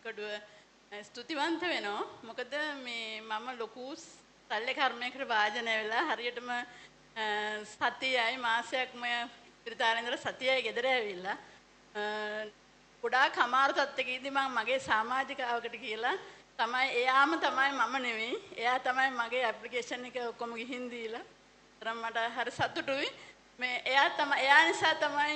හික්කඩුව ස්තුතිවන්ත වෙනවා. මොකද මේ මම ලොකු සල්ලි කර්මයකට වාජනය වෙලා හරියටම සතියයි මාසයක්ම පිරිතාලේ ඉඳලා සතියයි ගෙදර ඇවිල්ලා ගොඩාක් අමාරු තත්ත්වකදී මම මගේ සමාජිකාවකට කියලා තමයි එයාම තමයි මම නෙවෙයි එයා තමයි මගේ ඇප්ලිකේෂන් එක ඔක්කොම ගිහින් දීලා තරම් මට හරි සතුටුයි. මේ එයා තමයි එයා නිසා තමයි